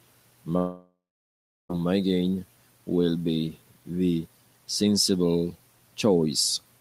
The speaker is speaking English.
Mangan will be the sensible choice.